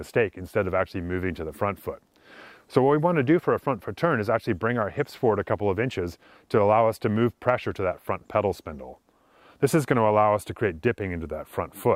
mistake instead of actually moving to the front foot. So what we want to do for a front foot turn is actually bring our hips forward a couple of inches to allow us to move pressure to that front pedal spindle. This is going to allow us to create dipping into that front foot.